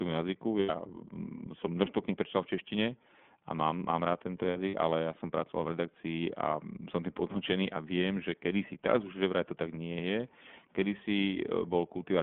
jazyku. Ja mm, som množstvo kníh prečítal v češtine a mám, mám rád tento jazyk, ale ja som pracoval v redakcii a mm, som tým poznačený a viem, že kedysi, teraz už že vraj to tak nie je, kedysi e, bol kultivár